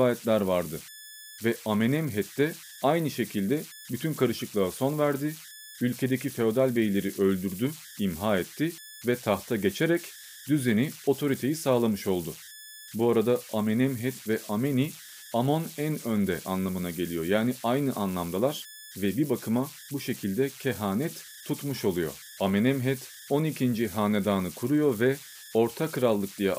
rivayetler vardı. Ve Amenemhet de aynı şekilde bütün karışıklığa son verdi, ülkedeki feodal beyleri öldürdü, imha etti ve tahta geçerek düzeni, otoriteyi sağlamış oldu. Bu arada Amenemhet ve Ameni, Amon en önde anlamına geliyor. Yani aynı anlamdalar ve bir bakıma bu şekilde kehanet tutmuş oluyor. Amenemhet 12. hanedanı kuruyor ve Orta Krallık diye